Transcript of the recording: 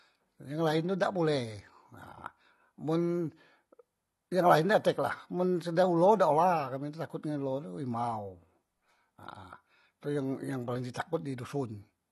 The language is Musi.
Yang laen tu dak pule nah mun yang laen tu dak tek lah men sekedar ulo tu dak olah kami tu takut dengan ulo tu, himau nah itu yang paling ditakot di doson.